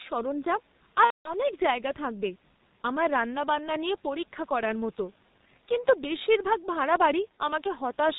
সরঞ্জাম আর অনেক জায়গা থাকবে আমার রান্নাবান্না নিয়ে পরীক্ষা করার মতো, কিন্তু বেশিরভাগ ভাড়া বাড়ি আমাকে হতাশ